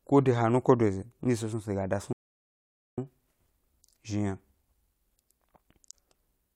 ko de he anukodoza yi nɗye se snu se ga dasnu zhi yna,